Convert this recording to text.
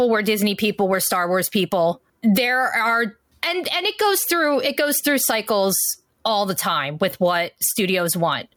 we're Disney people, we're Star Wars people. There are and and it goes through it goes through cycles all the time with what studios want.